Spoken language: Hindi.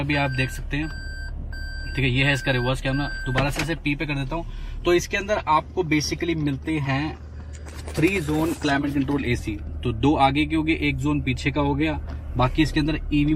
भी आप देख सकते हैं ठीक है ये है इसका रिवर्स कैमरा दोबारा से इसे पी पे कर देता हूँ तो इसके अंदर आपको बेसिकली मिलते हैं थ्री जोन क्लाइमेट कंट्रोल ए तो दो आगे के हो गए एक जोन पीछे का हो गया बाकी इसके अंदर ईवी e